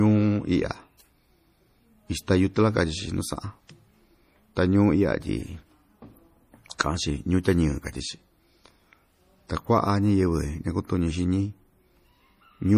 ñuu i'ya ixtayutla katyi‑chi nu sa'an ta ñuu i'ya tyi ka'an‑chi ñuu tyañɨɨ katyi‑chi ta kua'a ñayɨvɨ ñakutuñi xiñi ñuu